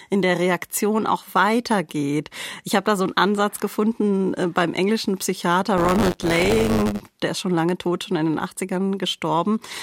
in der Reaktion auch weitergeht. Ich habe da so einen Ansatz gefunden äh, beim englischen Psychiater Ronald Laying, der ist schon lange tot, schon in den 80ern gestorben,